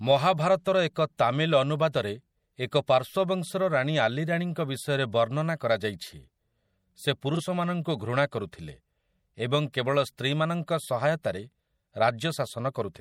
ମହାଭାରତର ଏକ ତାମିଲ୍ ଅନୁବାଦରେ ଏକ ପାର୍ଶ୍ୱବଂଶର ରାଣୀ ଆଲିରାଣୀଙ୍କ ବିଷୟରେ ବର୍ଣ୍ଣନା କରାଯାଇଅଛି । ସେ ପୁରୁଷମାନଙ୍କୁ ଘୃଣା କରୁଥିଲେ ଏବଂ କେବଳ ସ୍ତ୍ରୀମାନଙ୍କ ସହାୟତାରେ ରାଜ୍ୟ ଶାସନ କରୁଥିଲେ